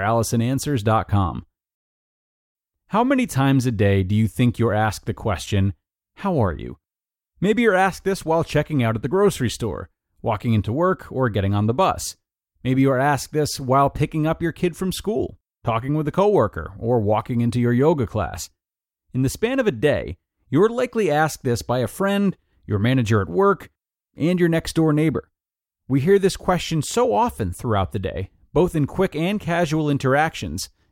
drallisonanswers.com. How many times a day do you think you're asked the question, How are you? Maybe you're asked this while checking out at the grocery store, walking into work, or getting on the bus. Maybe you're asked this while picking up your kid from school, talking with a coworker, or walking into your yoga class. In the span of a day, you're likely asked this by a friend, your manager at work, and your next door neighbor. We hear this question so often throughout the day both in quick and casual interactions,